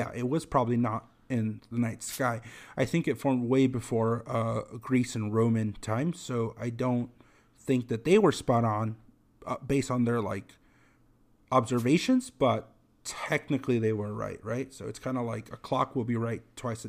it was probably not in the night sky. I think it formed way before uh, Greece and Roman times. So, I don't think that they were spot on uh, based on their like observations, but technically they were right, right? So it's kind of like a clock will be right twice a